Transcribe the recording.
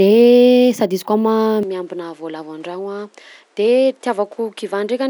de izy ko ma miambina volavo andragno a de itiavako kiva ndreka